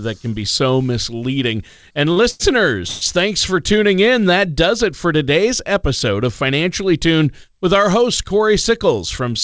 that can be so misleading. And listeners, thanks for tuning in. That does it for today's episode of Financially Tuned with our host, Corey Sickles from